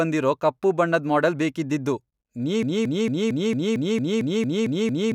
ಬಂದಿರೋ ಕಪ್ಪು ಬಣ್ಣದ್ ಮಾಡೆಲ್ ಬೇಕಿದ್ದಿದ್ದು. ನೀವ್ಯಾಕ್